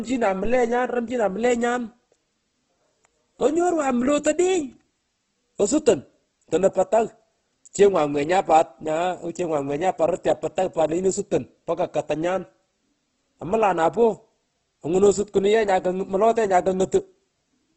oromchinan mlenyan oromchinan mlenyan ngalanat nyo po pich onyorwan mlot odeny osuton otano patagh chengwan angwenyan pat nyae ochengwan pat orotyan patagh lenyini osuton mbaka katanyan ngalana pich amulan napoo angunan osut kunuye nya mlote nyakangolu